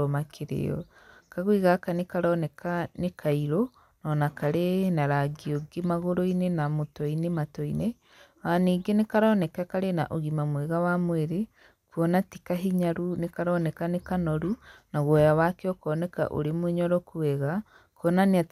makĩrĩo. Kagui gaka nĩ karoneka nĩ kairũ, na ona karĩ na rangi ũngĩ magũrũ-inĩ na mũtwe-inĩ matũ-inĩ, ona ningĩ nĩ karoneka karĩ na ũgima mwega wa mwĩrĩ, kuona ti kahinyaru, nĩ karoneka nĩ kanoru, na guoya wake ũkoneka ũrĩ mũnyoroku wega, kuonania atĩ